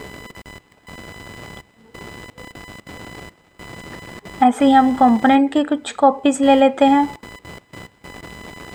ऐसे ही हम कंपोनेंट की कुछ कॉपीज ले लेते हैं